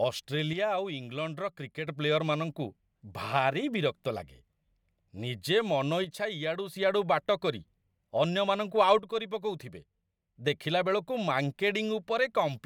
Australia ଆଉ ଇଂଲଣ୍ଡର cricket ପ୍ଲେୟରମାନଙ୍କୁ ଭାରି ବିରକ୍ତ ଲାଗେ, ନିଜେ ମନଇଚ୍ଛା ଇଆଡ଼ୁ ସିଆଡ଼ୁ ବାଟ କରି ଅନ୍ୟମାନଙ୍କୁ ଆଉଟ୍ କରିପକଉଥିବେ, ଦେଖିଲାବେଳକୁ ମାଙ୍କେଡ଼ିଂ ଉପରେ କମ୍ପ୍ଲେନ୍